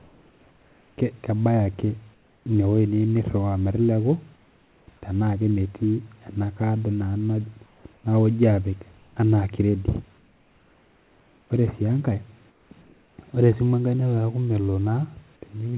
ke kebaya ake inewoi niyieu nirriwaa meteleku tenaa kemetii ena card naa naoji apik anaa kiredi ore sii enkae ore esimu enkaina peeku melo naa teniyieu